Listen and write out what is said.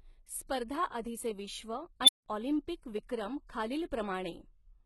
स्पर्धाआधीचे विश्व ऑलिंपिक विक्रम खालीलप्रमाणे